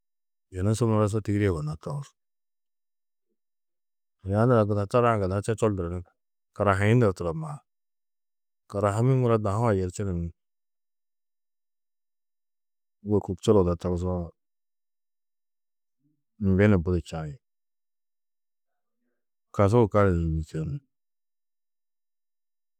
yunu muro su tigirîe yugonnó togus. Yinia nura tarã gunna čočol nuru ni karahaĩ nur turo maar, karahammi muro dahu-ã yerčunu ni wôku čuruudo togusoo mbi ni budi čagi, kasugu gali di ni yûgurtonú